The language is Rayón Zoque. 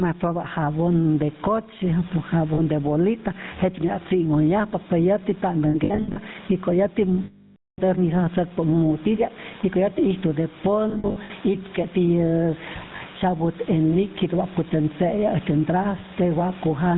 nyäjmayajpapä jabon de cochi, jabon de bolita jetji'nh tzi'nhoyajpa pe yäti ntatä nkenpa, jiko' yäti modernizatzäkpä' mumu titya'p, jiko' yäti ijtu de polvo, itke' ti'yäk syaput en liquido wa'kutyä ntze'ya äjtyä ntraste, wa'ku